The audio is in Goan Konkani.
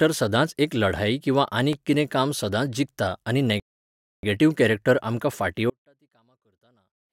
सदांच एक लढाई किंवां आनीक कितें काम सदांच जिखता आनी नॅगेटिव्ह कॅरॅक्टर आमकां फाटी दाखोवपाचो